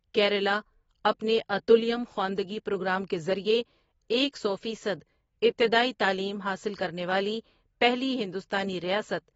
کیرالہ اپنے اتُلیَم خواندگی پروگرام کے ذریعے ایک سو فیصد ابتدائی تعلیم حاصل کرنے والی پہلی ہندوستانی ریاست